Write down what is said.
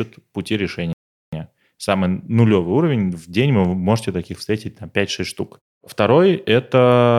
пути решения. Самый нулевый уровень, в день вы можете таких встретить там 5-6 штук. Второй – это